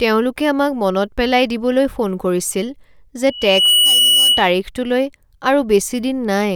তেওঁলোকে আমাক মনত পেলাই দিবলৈ ফোন কৰিছিল যে টেক্স ফাইলিঙৰ তাৰিখটোলৈ আৰু বেছি দিন নাই।